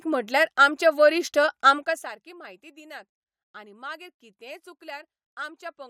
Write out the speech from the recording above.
म्हटल्यार आमचे वरिश्ठ आमकां सारकी म्हायती दिनात आनी मागीर कितेंय चुकल्यार आमच्या